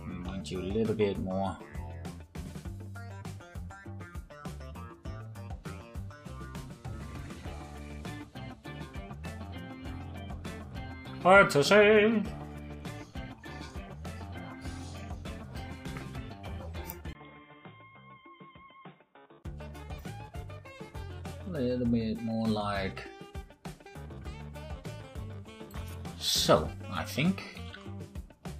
at you a little bit more. Hard to say. A little bit more like... So, I think...